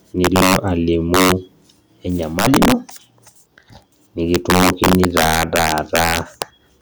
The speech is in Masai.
nilo alimu enyamali ino, nikitumokini taa taata